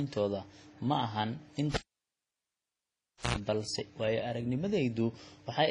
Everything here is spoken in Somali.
Ma ahan in balse waayo-aragnimadaydu waxay